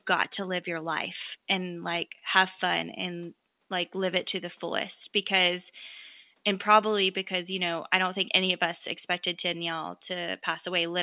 got to live your life and like have fun and like live it to the fullest because and probably because you know i don't think any of us expected danielle to pass away